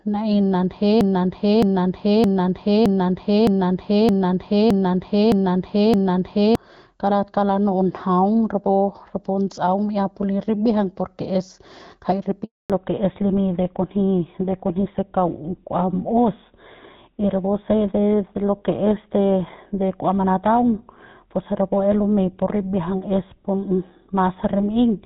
naei nanjet karat kauk lanu'u njaung rapu rapu ts'aung mi'ia pu li rimbiajang por ke es jai ripiet lo ke es limiñ de kunji de kunji se k'ua maus y rapu se de lo ke es de k'ua manataung pus rapu es lumei pu rimbiajang es pun mas rim'iñ